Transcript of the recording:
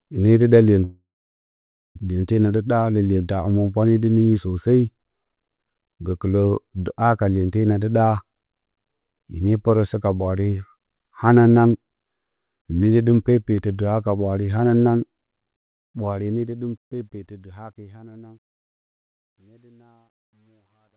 ɗa iyentə iyente na dɨ ɗa lə iyenta həmonpwa ne dɨ nɨngi sosai gəkələ də haka iyente na də ɗa hɨne pərəsə ka ɓwaare hananang hɨne dɨ ɗɨm pepetə dɨ haka ɓwaare hananang ɓwaare ne dɨ dɨm pepetə də haka hananang hɨnə dɨ naa moha da ɓwaare